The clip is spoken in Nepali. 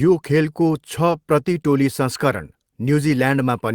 यो खेलको छ प्रति टोली संस्करण न्युजिल्यान्डमा पनि